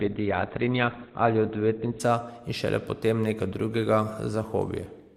pediatrinja, ali odvetnica in šele potem nekaj drugega, za hobi.